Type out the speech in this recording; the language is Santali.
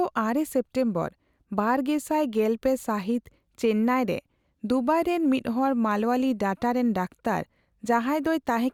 ᱟᱨᱮ ᱥᱮᱯᱴᱮᱢᱵᱚᱨ ᱵᱟᱨᱜᱮᱥᱟᱭ ᱜᱮᱞᱯᱮ ᱥᱟᱦᱤᱛ ᱪᱮᱱᱱᱟᱭᱨᱮ, ᱫᱩᱵᱟᱭᱨᱮᱱ ᱢᱤᱫ ᱦᱚᱲ ᱢᱟᱞᱣᱟᱞᱤ ᱰᱟᱴᱟ ᱨᱮᱱ ᱰᱟᱠᱛᱚᱨ, ᱡᱟᱦᱟᱸᱭ ᱫᱚᱭ